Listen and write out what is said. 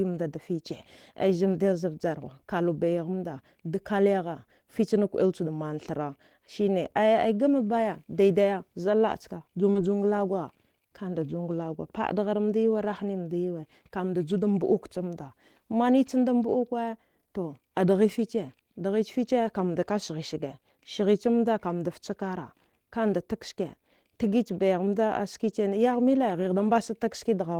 tagaimda dafiche aizamdilza vjarguwa kalo baighamda dakalyagha fichna kuəiljud manthara aya gama baya daidaya zəa laəchka juma juwan nglagwa kamdajug nglagwa paədaranmada yuwa rahninda yauwa kamda juda mbəukchamda manichamda mbəuka adghi fiche dghich fiche kamdaka sghisaga sghichamda kamda fchakara kamda tagske tgich baighamda aske yaghmile ghighda mbasatagske dghaughwa